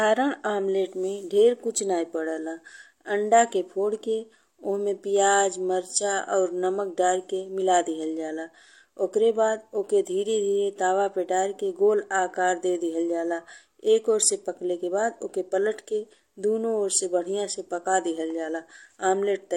Omelette में ढेर कुछ नहीं पड़े़ला। अंडा के फोड़ के ओमे पियाज, मर्चा और नमक डारि के मिला दिआल जाला ओकरा बाद ओकर धीरे धीरे तवा पे डारि के गोल आकार दे दिहल जाला। एक ओर से पकले के बाद ओकर पलट के दोनों ओर से बढ़िया से पका दिआल जाला। आमलेट